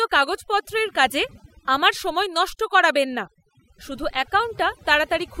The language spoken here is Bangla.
কাগজপত্রের কাজে আমার সময় নষ্ট করাবেন না। শুধু অ্যাকাউন্টটা তাড়াতাড়ি